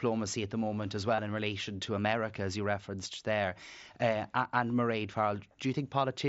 diplomacy at the moment as well in relation to America, as you referenced there. Uh, and Mairéad Farrell, do you think politicians